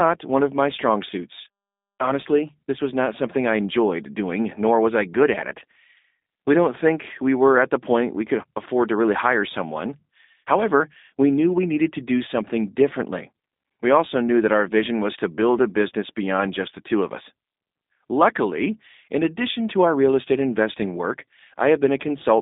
not one of my strong suits. Honestly, this was not something I enjoyed doing, nor was I good at it. We don't think we were at the point we could afford to really hire someone. However, we knew we needed to do something differently. We also knew that our vision was to build a business beyond just the two of us. Luckily, in addition to our real estate investing work, I have been a consultant